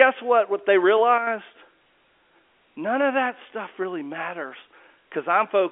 guess what? What they realized? None of that stuff really matters because I'm